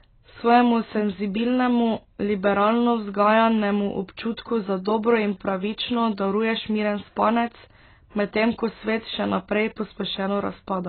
Svojemu senzibilnemu, liberalno vzgajanemu občutku za dobro in pravično daruješ miren spanec, medtem ko svet še naprej pospešeno razpada.